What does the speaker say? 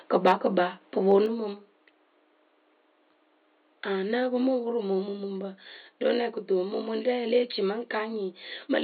kɨkpakɨkpa pǝ ponu mɨ mɨ aŋ ŋ́ nǝ́ǝ pɨ mǝ ŋ́ wʊrʊ mɨ omumuŋpǝ ɖo nɛ kɩto? Mumuŋrɛɛ lée ci mɨ ŋ kaŋ nyi; Mǝŋ